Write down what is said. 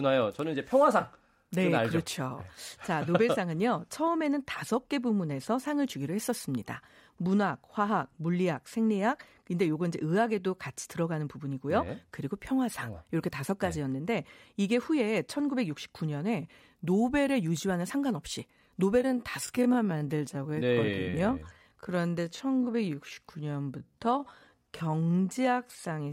주나요? 저는 이제 평화상 네, 그렇죠. 네. 자, 노벨상은요, 처음에는 다섯 개 부문에서 상을 주기로 했었습니다. 문학, 화학, 물리학, 생리학, 근데 요건 이제 의학에도 같이 들어가는 부분이고요. 네. 그리고 평화상. 평 이렇게 다섯 네. 가지였는데, 이게 후에 1969년에 노벨의 유지와는 상관없이 노벨은 다섯 개만 만들자고 네. 했거든요. 네. 그런데 1969년부터 경제학상이